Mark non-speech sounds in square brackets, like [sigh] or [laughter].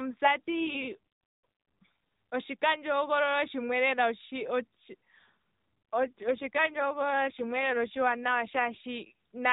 omusati otshikandjo hogololo shimwe [hesitation] otshikandjo hogololo lela tshimwe otshiwanawa shaashi